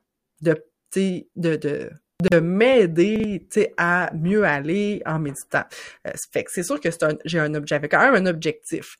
de, de, de de m'aider à mieux aller en méditant. Euh, fait que c'est sûr que j'ai un j'avais quand même un objectif.